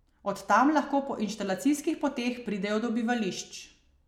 Od tam lahko po inštalacijskih poteh pridejo do bivališč.